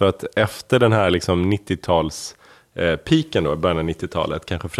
För att efter den här liksom, 90-tals eh, då, början av 90-talet, kanske fram